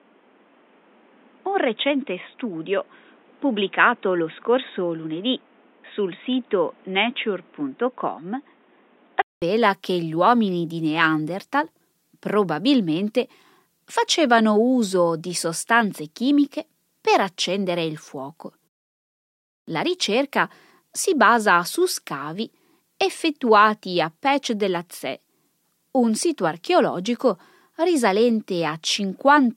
un recente studio pubblicato lo scorso lunedì sul sito nature.com rivela che gli uomini di Neanderthal probabilmente facevano uso di sostanze chimiche per accendere il fuoco. La ricerca si basa su scavi effettuati a Pech de la Zè, un sito archeologico risalente a 50.000